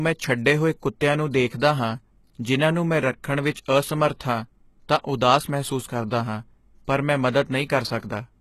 ਮੈਂ ਛੱਡੇ ਹੋਏ ਕੁੱਤਿਆਂ ਨੂੰ ਦੇਖਦਾ ਹਾਂ ਜਿਨ੍ਹਾਂ ਨੂੰ ਮੈਂ ਰੱਖਣ ਵਿੱਚ ਅਸਮਰੱਥ ਹਾਂ ਤਾਂ ਉਦਾਸ ਮਹਿਸੂਸ ਕਰਦਾ ਹਾਂ ,ਪਰ ਮੈਂ ਮਦਦ ਨਹੀਂ ਕਰ ਸਕਦਾ।